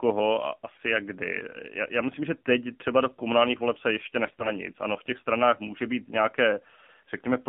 koho a asi jak kdy. Já, já myslím, že teď třeba do komunálních voleb se ještě nestane nic. Ano, v těch stranách může být nějaké řekněme,